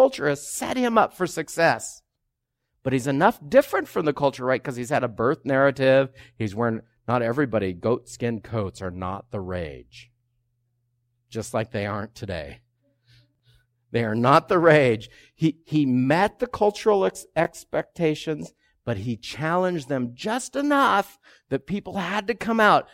culture has set him up for success but he's enough different from the culture, right? Because he's had a birth narrative. He's wearing, not everybody, goat skin coats are not the rage, just like they aren't today. They are not the rage. He, he met the cultural ex- expectations, but he challenged them just enough that people had to come out.